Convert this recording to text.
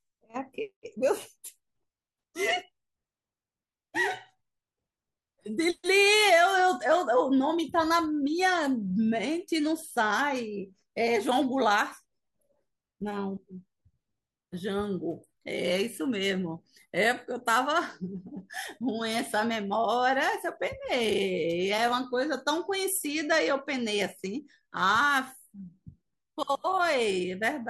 É aquele... Meu... Dili, eu, eu, eu, o nome tá na minha mente, e não sai. É João Goulart? Não. Jango. É isso mesmo. É porque eu tava ruim essa memória, essa eu penei. E É uma coisa tão conhecida e eu penei assim. Ah, foi, é